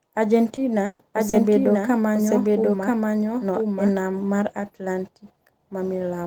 Argentina osebedo kamanyo huma no e nam mar Atlantic mamilambo